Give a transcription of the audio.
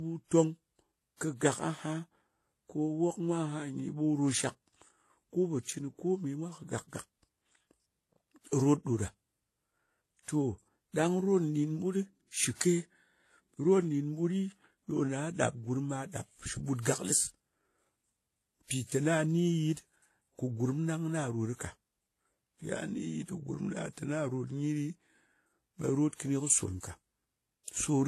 ɓu tong kɨgak aha, kò wok mwa aha nyi, ɓu ròtshak, ku pò cɨn kome mwa kagak gàk. Rot ɗo ɗa. To ɗang rot nɗin ɓut ɗɨ shɨke. Rot nɗin ɓut ɗi, ɗo gha ɗap gurm, ba ɗap shɨ ɓut gàklɨs. Mpì tena nyi yɨt kɨ gurm ɗang na rot ɗɨ ka. Ya ni yɨt kɨ gurm ɗa lɨ tena ròt nyɨ ɗi, ɓe rot kɨni kɨ sòn ka. So